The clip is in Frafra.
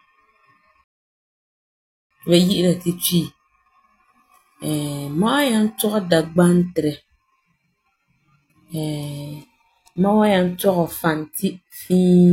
ti ba yi'ira ti twi, mam wan nyaŋɛ tɔgɛ dagantirɛ, mam wan nyaŋɛ tɔgɛ fanti fii